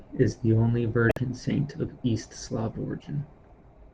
is the only virgin saint of East Slav origin.